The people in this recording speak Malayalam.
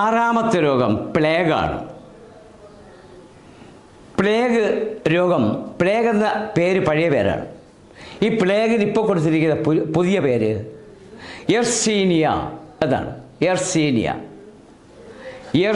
ആറാമത്തെ രോഗം പ്ലേഗാണ് പ്ലേഗ് രോഗം പ്ലേഗ് എന്ന പേര് പഴയ പേരാണ് ഈ പ്ലേഗിന് ഇപ്പോൾ കൊടുത്തിരിക്കുന്ന പുതിയ പേര് എർസീനിയ എന്നാണ് എർസീനിയ